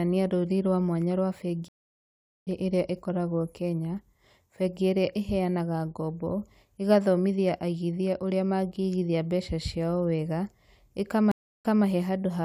rũri rwa mwanya rwa bengi ĩrĩa ĩkoragwo Kenya, bengi ĩrĩa ĩheanaga ngombo, ĩgathomithia aigithia ũrĩa mangĩigithia mbeca ciao wega, ĩkamahe handũ ha